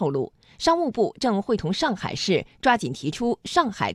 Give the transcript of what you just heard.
露，商务部正会同上海市抓紧提出上海